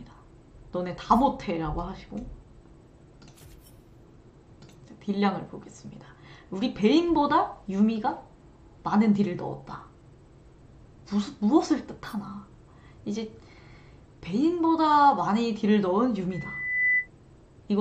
너네 다 못해라고 하시고 딜량을 보겠습니다. 우리 베인보다 유미가 많은 딜을 넣었다. 무슨, 무엇을 뜻하나? 이제 베인보다 많이 딜을 넣은 유미다.